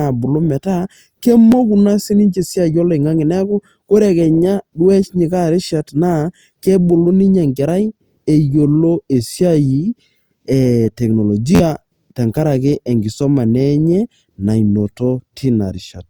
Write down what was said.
naabulu metaa, kemoku naa siii nince esiai oloing'ang'e neeku, ore kenya duo enyikaa irishat naa kebulu ninye enkerai eyiolo, esiai e teknolojia tenkaraki enkisuma naa enye, nainoto teina rishata.